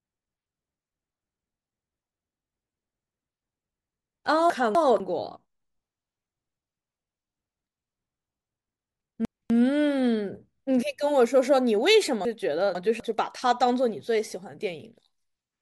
哦，我看过，嗯，你可以跟我说说你为什么就是觉得就把它当做你最喜欢的电影吗？